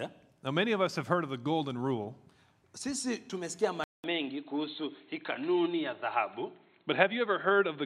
Now many of us have heard of the golden rule. Sisi tumesikia mara mengi kuhusu hii kanuni ya dhahabu. But have you ever heard of the